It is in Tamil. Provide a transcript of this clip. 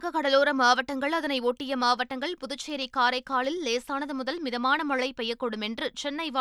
கடலோர மாவட்டங்கள் அதனை ஒட்டிய மாவட்டங்கள் புதுச்சேரி காரைக்காலில் லேசானது முதல் மிதமான மழை பெய்யக்கூடும் என்று சென்னை